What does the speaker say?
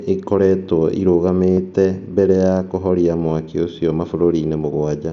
ikoretwo irũgamĩte mbere ya kũhoria mwaki ũcio mabũrũri-inĩ mũgwanja.